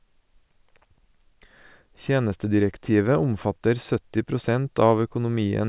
- Tjenestedirektivet omfatter 70 prosent av økonomien